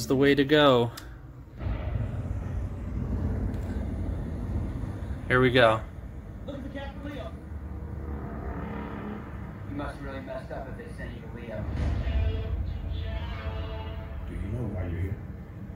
the way to go. Here we go. You must really up if they you to Leo you know why you're here.